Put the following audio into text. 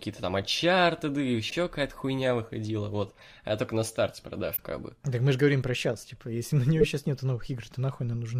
какие-то там Uncharted, еще какая-то хуйня выходила, вот. А только на старте продаж, как бы. Так мы же говорим про сейчас, типа, если на нее сейчас нет новых игр, то нахуй она нужна?